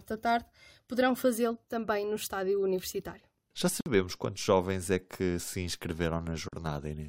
da tarde, poderão fazê-lo também no estádio universitário. Já sabemos quantos jovens é que se inscreveram na jornada, Inês?